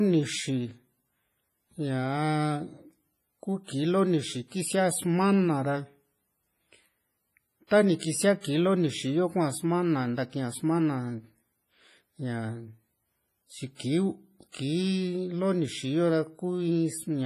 lonixi ñaa kuu kii lonixi kisiaa sumana ra tani kisia kii lonixi yo kuasuamna ni nta kiaa sumana ña tyi kii kii lonixi yo ra kuu in